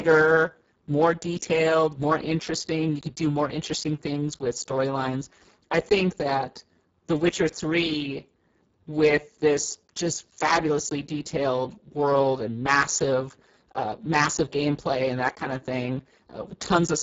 bigger, more detailed, more interesting. You could do more interesting things with storylines. I think that The Witcher 3 with this just fabulously detailed world and massive uh, massive gameplay and that kind of thing, uh, tons of